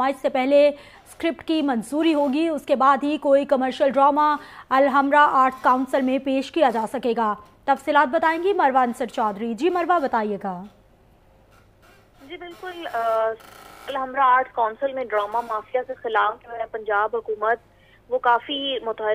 नुमाइश से पहले स्क्रिप्ट की मंजूरी होगी उसके बाद ही कोई commercial drama Alhamra arts council में पेश किया जा सकेगा तफसलत बताएंगी मरवा अंसर चौधरी जी मरवा बताइएगा जी बिल्कुल अलहमरा आर्ट काउंसिल में ड्रामा माफिया के खिलाफ जो है पंजाब हुकूमत वो काफ़ी मुतहरक